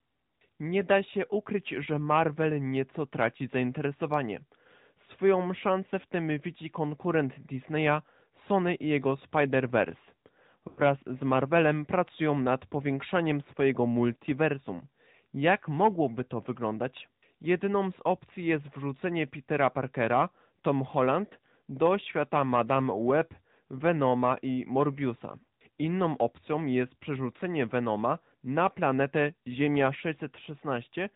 Nie da się ukryć, że Marvel nieco traci zainteresowanie. Swoją szansę w tym widzi konkurent Disneya, Sony i jego Spider-Verse. Wraz z Marvelem pracują nad powiększaniem swojego multiversum. Jak mogłoby to wyglądać? Jedyną z opcji jest wrzucenie Petera Parkera, Tom Holland, do świata Madame Web, Venoma i Morbiusa. Inną opcją jest przerzucenie Venoma na planetę Ziemia 616